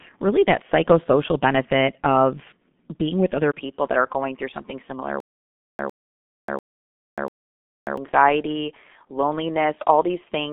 really that psychosocial benefit of being with other people that are going through something similar. anxiety, loneliness, all these things